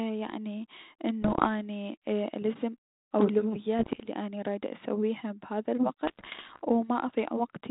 يعني انو اني الزم اولوياتي الي اني رايدة اسويهم بهذا الوقت، و ما اضيع وقتي